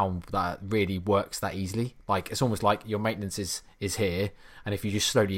that really works that easily like it's almost like your maintenance is is here and if you just slowly